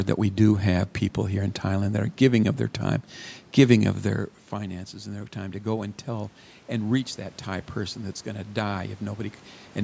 that we do have people here in Thailand that are giving of their time, giving of their finances and their time to go and tell and reach that Thai person that's going to die if nobody and